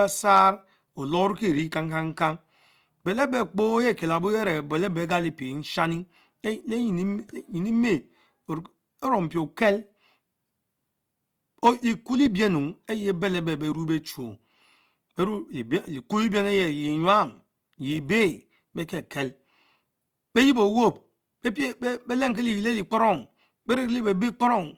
basaurre bch gallie pie nshanie, leyim ime oumpie okel kuolebiems eyeh bell be chu; Ekuolebremu ehh telih nyam? yeah ebeh? bey kekel, bch yiebowob? betenkie leyel élie kporong, beriorie le be bey kporong?